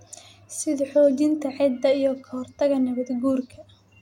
sida xoojinta ciidda iyo ka hortagga nabaad-guurka.